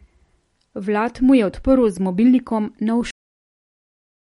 Vlad mu je odprl z mobilnikom na